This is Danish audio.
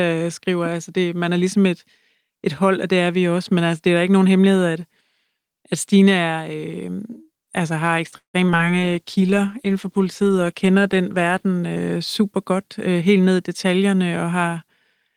der skriver. Altså det, man er ligesom et, et hold, og det er vi også, men altså, det er da ikke nogen hemmelighed, at, at Stine er, øh, altså, har ekstremt mange kilder inden for politiet, og kender den verden øh, super godt, øh, helt ned i detaljerne, og har